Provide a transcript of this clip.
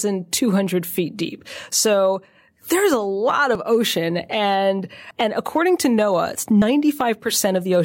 two hundred feet deep. So there's a lot of ocean and and according to NOAA, 95% of the